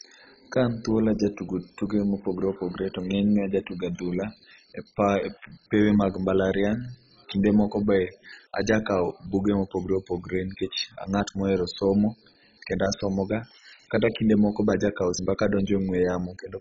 Ka an thuolo ajatugo tuke mopogore opogore. To ng'enyne ajatugo adhula e pewe mag mbalariany. Kinde moko be ajakaw buge mopogore opogore nikech ang'at mohero somo kendo asomoga. Kata kinde moko be ajakaw simba kadonje ong'we yamo kendo